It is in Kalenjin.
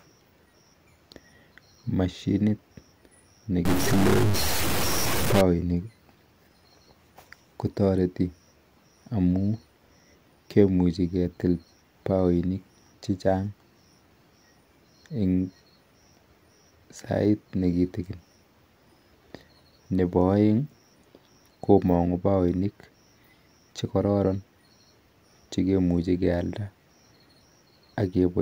Mashiniit nekitileen pakoinik kotaritii amun kimuchii ketil pakoinik chechang nepo aek komanguu pakoinik chekararan cheichii kealda